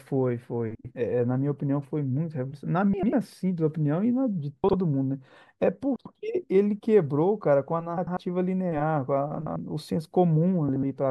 foi, foi. É, é, na minha opinião, foi muito revolucionário. Na minha simples opinião e na de todo mundo, né? É porque ele quebrou, cara, com a narrativa linear, com a- o senso comum ali para